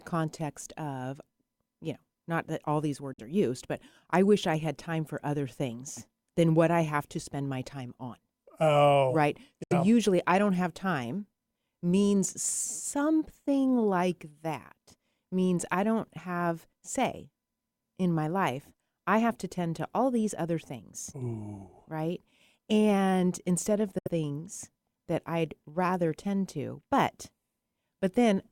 context of you know, not that all these words are used, but I wish I had time for other things than what I have to spend my time on. Oh. Right. Yeah. So usually I don't have time means something like that, means I don't have say in my life. I have to tend to all these other things. Ooh. Right. And instead of the things that I'd rather tend to, but, but then